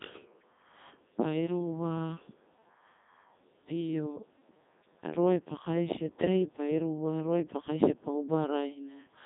pa irua io roe pa kaisia, trei pa inia roe pa kaisi pa obaraina,